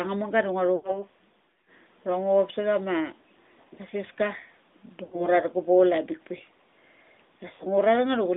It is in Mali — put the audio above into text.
ngamanga da ngua thu vuk. Ura ngu chop sa chama aseska da chararanget pe. Asik ngu chara nget